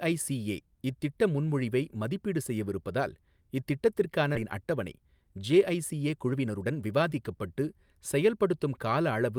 JICA இத்திட்ட முன்மொழிவை மதிப்பீடு செய்யவிருப்பதால், இத்திட்டத்திற்கான அட்டவணை, ஜெஐசிஏ குழுவினருடன் விவாதிக்கப்பட்டு, செயல்படுத்தும் கால அளவு